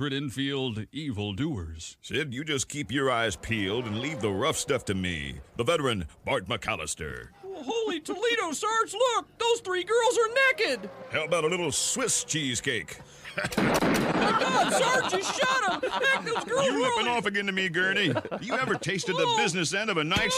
infield evildoers. Sid, you just keep your eyes peeled and leave the rough stuff to me, the veteran Bart McAllister holy Toledo, Sarge, look! Those three girls are naked! How about a little Swiss cheesecake? My God, Sarge, you shot him! Heck, those girls You ripping off again to me, Gurney. You ever tasted the oh. business end of a nightstick?